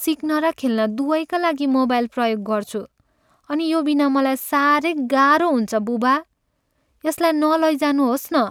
सिक्न र खेल्न दुवैका लागि मोबाइल प्रयोग गर्छु अनि यो बिना मलाई साह्रै गाह्रो हुन्छ, बुबा। यसलाई नलैजानुहोस् न ।